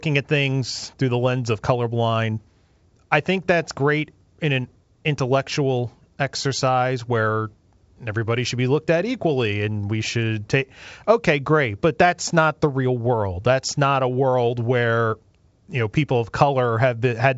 looking at things through the lens of colorblind? I think that's great in an intellectual exercise where everybody should be looked at equally and we should take okay great but that's not the real world that's not a world where you know people of color have been, had